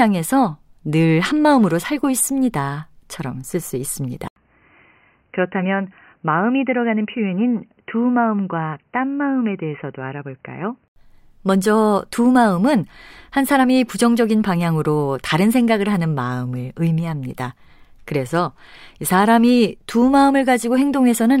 향해서 늘 한 마음으로 살고 있습니다. 처럼 쓸 수 있습니다. 그렇다면 마음이 들어가는 표현인 두 마음과 딴 마음에 대해서도 알아볼까요? 먼저 두 마음은 한 사람이 부정적인 방향으로 다른 생각을 하는 마음을 의미합니다. 그래서 사람이 두 마음을 가지고 행동해서는